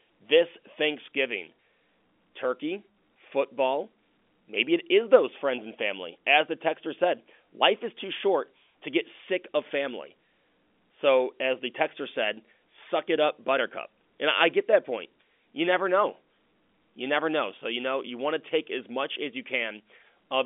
this Thanksgiving? Turkey, football, maybe it is those friends and family. As the texter said, life is too short to get sick of family. So, as the texter said, suck it up, buttercup. And I get that point. You never know. You never know. So, you know, you want to take as much as you can of